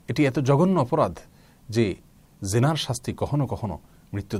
এটি এত জঘন্য অপরাধ যে জেনার শাস্তি কখনো কখনো মৃত্যুদণ্ড